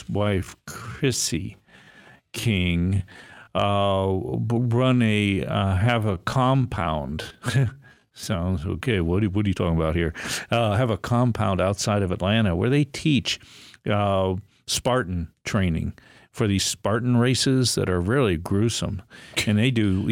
wife Chrissy King uh, run a uh, have a compound. Sounds okay. What are, what are you talking about here? Uh, have a compound outside of Atlanta where they teach uh, Spartan training for these Spartan races that are really gruesome. And they do,